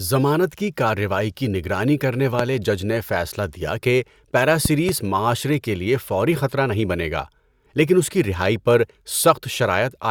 ضمانت کی کارروائی کی نگرانی کرنے والے جج نے فیصلہ دیا کہ پاراسیریس معاشرے کے لیے فوری خطرہ نہیں بنے گا، لیکن اس کی رہائی پر سخت شرائط